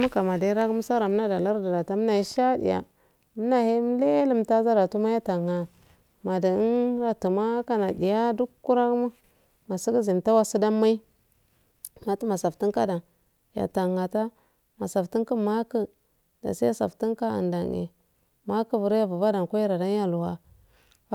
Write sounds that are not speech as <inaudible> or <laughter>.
ummuka maderahum sara lardura la tumnabe shdiy nnahem letazara funyatunhe madahum watumaa kadahayea dukkurah wasu sogun tadumay was dida fatuma saftun kada ngata mosaf tungu maaku dasi a saftun gani dane maku <unintelligible>